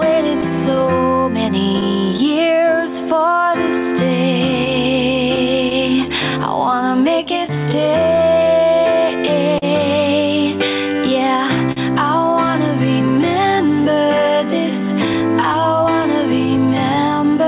waited so many just for this day I wanna make it stay Yeah, I wanna remember this I wanna remember